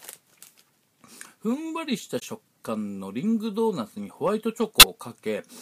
ふんわりした食感のリングドーナツにホワイトチョコをかけ、